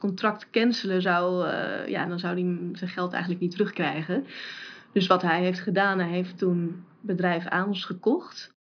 contract cancelen zou, eh, ja, dan zou hij zijn geld eigenlijk niet terugkrijgen. Dus wat hij heeft gedaan, hij heeft toen bedrijf aan gekocht.